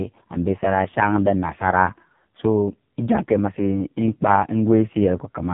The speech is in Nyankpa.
so egyan kɛ masin jɛkaka